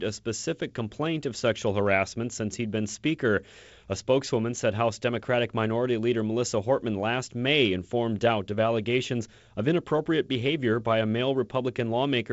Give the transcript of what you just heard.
a specific complaint of sexual harassment since he'd been Speaker. A spokeswoman said House Democratic Minority Leader Melissa Hortman last May informed Daudt of allegations of inappropriate behavior by a male Republican lawmaker